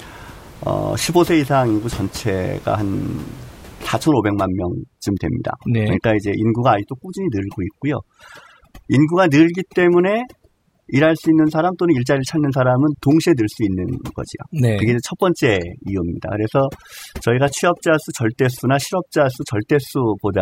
어, 15세 이상 인구 전체가 한 4,500만 명쯤 됩니다. 네. 그러니까 이제 인구가 아직도 꾸준히 늘고 있고요. 인구가 늘기 때문에 일할 수 있는 사람 또는 일자리를 찾는 사람은 동시에 늘 수 있는 거지요. 네. 그게 첫 번째 이유입니다. 그래서 저희가 취업자 수 절대수나 실업자 수 절대수보다는